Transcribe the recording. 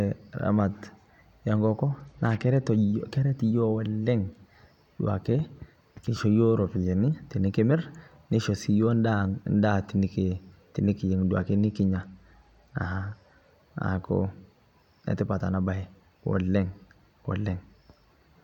Ramat enkokoo naa keret yooh oleng duake keisho yoo ropiyani tinikimar neisho sii yoo ndaa tinikiyeng duake nikinyaa naaku netipat anaa bai oleng oleng